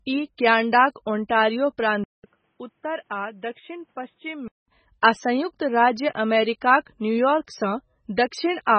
ई क्यानडाक ओन्टारिओ प्रान्तक उत्तर आ दक्षिण पश्चिम मे आ संयुक्त राज्य अमेरिकाक न्युयोर्कसँ दक्षिण आ